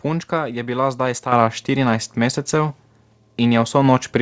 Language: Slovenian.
Punčka je bila zdaj stara štirinajst mesecev in je vso noč